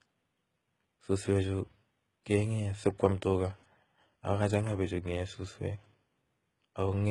suswee chuu kengee sigopit kwam tugaaaa kingeee suswek ako. kiuum